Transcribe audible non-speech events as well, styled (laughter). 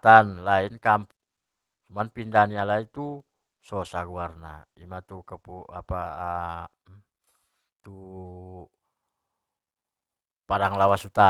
lain kampung, parpindah ni halai tu sosa, ima tu kampung (hesitation) ima tu padang lawas utara,